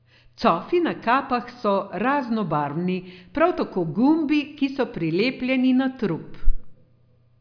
Cofi na kapah so raznobarvni, prav tako gumbi, ki so prilepljeni na trup.